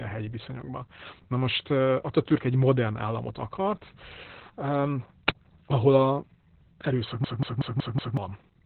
a helyi viszonyokba. Na most Atatürk egy modern államot akart, ahol a erőszak van